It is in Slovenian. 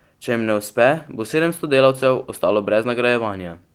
Če jim ne uspe, bo sedemsto delavcev ostalo brez nagrajevanja.